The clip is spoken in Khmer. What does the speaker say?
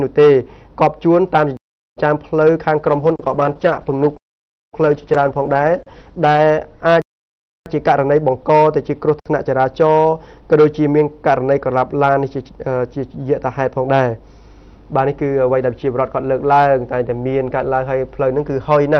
នោះទេ កប់ជួន តាមចាំផ្លូវខាងក្រុមហ៊ុនក៏បានចាក់ពំនុកផ្លូវជាច្រើនផងដែរដែលអាចជាករណីបង្កទៅជាគ្រោះថ្នាក់ចរាចរណ៍ក៏ដូចជាមានករណីក្រឡាប់ឡាននេះជាជាយថាហេតុផងដែរបាទនេះគឺអ្វីដែលជាប្រវត្តិគាត់លើកឡើងតែតែមានកើតឡើងហើយផ្លូវហ្នឹងគឺហុយណា